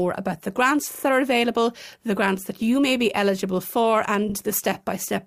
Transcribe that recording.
about the grants that are available, the grants that you may be eligible for, and the step by step